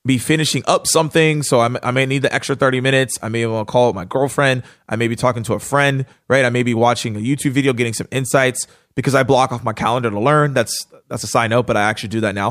be finishing up something. So I'm, i may need the extra 30 minutes. I may want to call my girlfriend. I may be talking to a friend, right? I may be watching a YouTube video, getting some insights because I block off my calendar to learn. That's that's a side note, but I actually do that now.